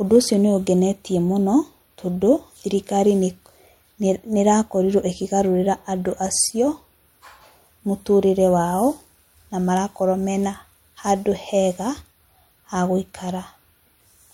Undu ucio niungenetie muno tondu thirikari niirakoriruo ikigarurira andu acio muturire wao na marakoruo mena handu hega haguikara